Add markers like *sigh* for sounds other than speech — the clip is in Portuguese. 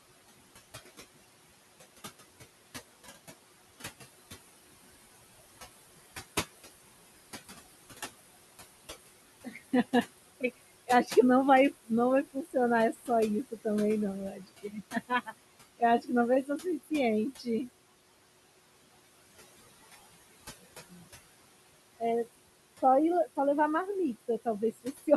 Eu Acho que não vai, não vai funcionar só isso também, não. Eu acho que, *laughs* eu acho que não vai ser o suficiente. Entendi. É, só, ir, só levar marmita, talvez funcione